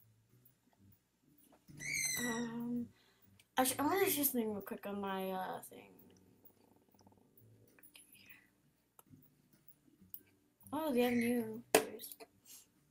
Um, actually, I want to do something real quick on my, uh, thing. Oh, they have new years.